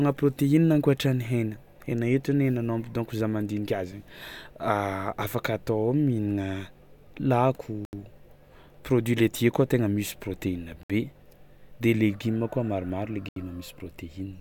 prôteina ankoatran'ny hena hena ohatrany hoe henan'ômby dônko za mandiniky azy afaka atao mihinagna lako, produits laitiers koa tegna misy prôteina be de legioma koa maromaro legioma misy prôteina